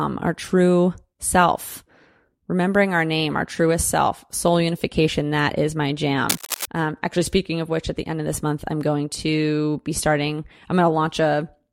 our true self remembering our name, our truest self, soul unification, that is my jam. Um, actually, speaking of which, at the end of this month, I'm going to be starting, I'm going to launch a,